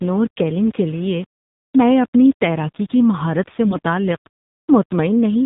snorkelling کے لیے میں اپنی تیراکی کی مہارت سے متعلق مطمئن نہیں